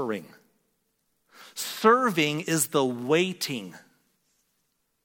serving is the waiting.